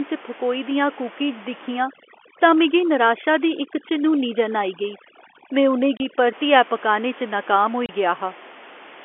च फकोई दियां कुकीज दिक्खियां तां मिगी निराशा दी इक झनूनी जन आई गेई। में उ'नें गी परतियै पकाने च नकाम होई गेआ हा।